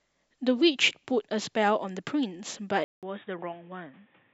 the witch put a spell on the prince but it was the wrong one